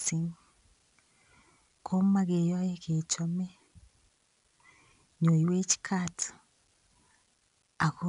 mising' komakeyoe kechome nyoiwech kat ako